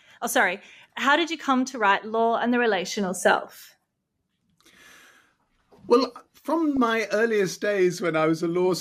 oh, sorry, how did you come to write Law and the Relational Self? Well, from my earliest days when I was a law